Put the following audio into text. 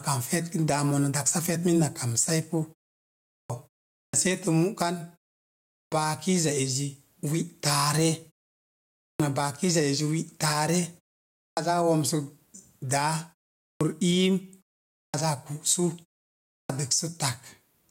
kam fetmi, daa a mo̱o̱z na daksa fetmii na kamsai pu seetə mu'kan baak kiiza ezi wi taare. Mona baa kiiza ezi wi taare, zaa womsuk daa ror iim zaa ku'su, dəksu tag,